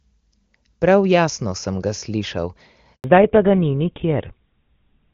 Prav jasno sem ga slišal, zdaj pa ga ni nikjer.